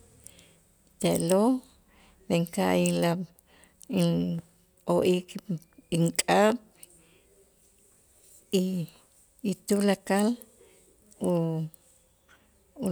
te'lo' inka'aj inlab inp'o'ik ink'ab' y tulakal u-